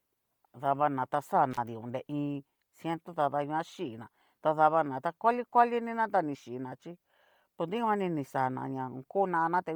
Dabana ta xana dionre iin ciento tada nguan xhína, tadabana ta kuali kualinina ta ni xhiina chí, pos dikuani ni xana ña ho ko na'na a